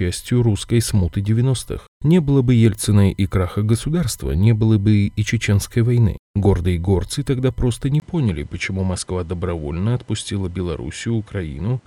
частью русской смуты 90-х. Не было бы Ельцина и краха государства, не было бы и Чеченской войны. Гордые горцы тогда просто не поняли, почему Москва добровольно отпустила Белоруссию, Украину,